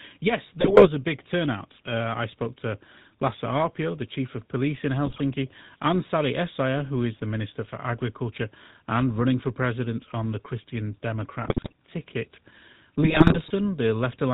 Yes, there was a big turnout. Uh, I spoke to Lasse Aapio, the chief of police in Helsinki, and Sari Essayah, who is the minister for agriculture and running for president on the Christian Democrat ticket. Li Andersson, the Left